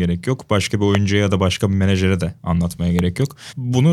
gerek yok. Başka bir oyuncuya da başka bir menajere de anlatmaya gerek yok. Bunu